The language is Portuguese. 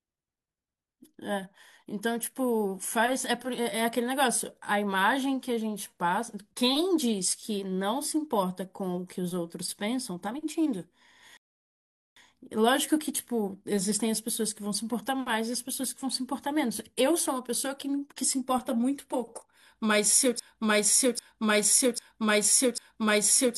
É. Então, tipo, faz. É, por- é é aquele negócio. A imagem que a gente passa. Quem diz que não se importa com o que os outros pensam, tá mentindo. Lógico que, tipo, existem as pessoas que vão se importar mais e as pessoas que vão se importar menos. Eu sou uma pessoa que, me- que se importa muito pouco. Mas se eu disser